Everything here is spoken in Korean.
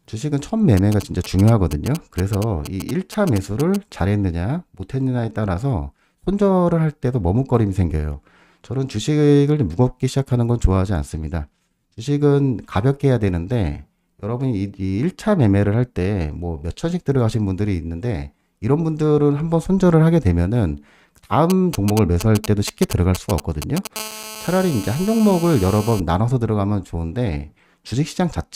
주식은 첫 매매가 진짜 중요하거든요. 그래서 이 1차 매수를 잘했느냐 못했느냐에 따라서 손절을 할 때도 머뭇거림이 생겨요. 저는 주식을 무겁게 시작하는 건 좋아하지 않습니다. 주식은 가볍게 해야 되는데 여러분이 이, 이 1차 매매를 할 때 뭐몇 천씩 들어가신 분들이 있는데 이런 분들은 한번 손절을 하게 되면은 다음 종목을 매수할 때도 쉽게 들어갈 수가 없거든요. 차라리 이제 한 종목을 여러 번 나눠서 들어가면 좋은데 주식시장